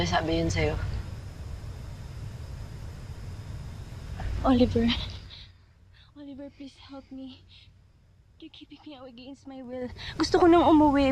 nasabi yun sa'yo. Oliver. Oliver, please help me. You're keeping me against my will. Gusto ko nang umuwi,